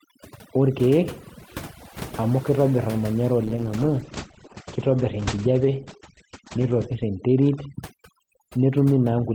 orkeek, amu kitobir ormanyara oleng amu, kitobir enkijape, nitopir enterit, netumi naa